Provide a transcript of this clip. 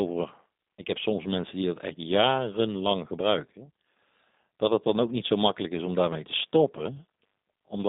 over... Ik heb soms mensen die dat echt jarenlang gebruiken dat het dan ook niet zo makkelijk is om daarmee te stoppen. Omdat